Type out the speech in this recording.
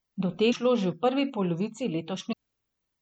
Do tega prišlo že v prvi polovici letošnjega